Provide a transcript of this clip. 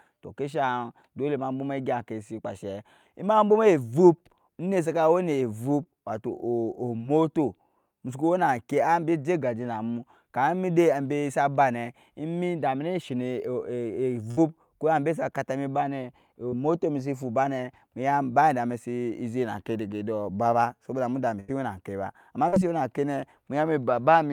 tɔɔ kashang dole ma bwuma evup watɔɔ omotɔɔ musuku wɛi na kɛi bɛ jɛ gajɛ namu kama mudɛ ambɛ saba mnɛ imi da mini she ni evup kɔɔ ambe sa katami ba nɛ emotɔɔ misi fuba nɛ niya badama misi zɛk nakɛ dɛyɛ dɔɔ ba ba soboda muda bisi wɛi na kɛ ba ama misi wɛi namɛ nɛ miya mi bibami,